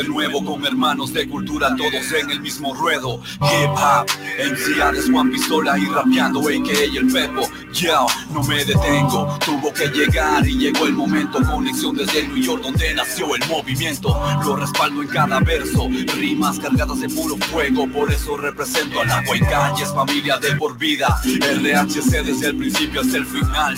nuevo con hermanos de cultura, todos en el mismo ruedo. Hip hop, MCA de Juan Pistola y rapeando, AKA el Pepo no me detengo, tuvo que llegar y llegó el momento Conexión desde New York donde nació el movimiento Lo respaldo en cada verso, rimas cargadas de puro fuego Por eso represento a la Huayca y familia de por vida RHC desde el principio hasta el final